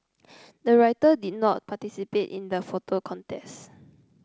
the writer did not participate in the photo contest